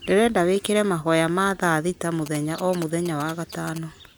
ndĩrenda wĩkĩre mahoya ma thaa thita mũthenya o mũthenya wa gatano